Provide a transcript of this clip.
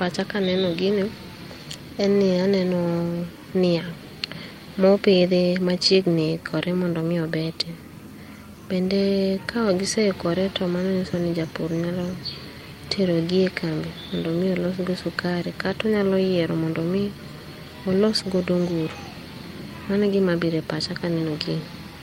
pacha kaneno gino en ni aneno niang' mopidhi, machiegni ikore mondo mi obete. Bende kawang' giseikore to mano ng'iso ni japur nyalo terogi e kambi mondo mi olos go sukari kata onyalo yiero mondo mi olos godo nguru. Mano e gima biro e pacha kaneno gini